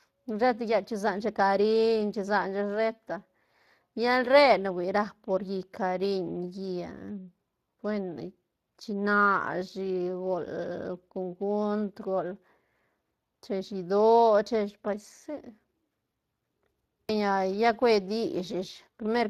sheta llel chisan shi cariñ chisan shi sheta llal re ne hui rap por lli cariñ gia buen china shi jol congunt jol cheshi idoö cheshi pues sic, beñ a lla cue dich ish pirmer